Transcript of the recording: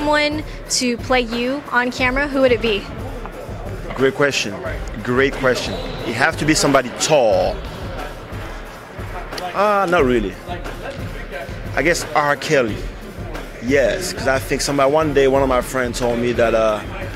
someone to play you on camera, who would it be? Great question. Great question. You have to be somebody tall. Ah, uh, not really. I guess R. Kelly. Yes, because I think somebody one day one of my friends told me that uh,